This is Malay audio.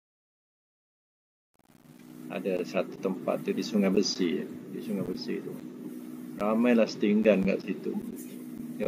tu yang ada satu tempat tu di Sungai Besi di Sungai Besi itu ramai lah setinggan kat situ ya,